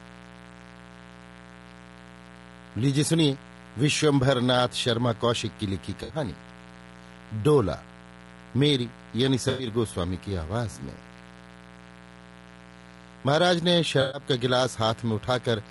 लीजिए सुनिए विश्वंभरनाथ शर्मा कौशिक की लिखी कहानी डोला मेरी यानी समीर गोस्वामी की आवाज में महाराज ने शराब का गिलास हाथ में उठाकर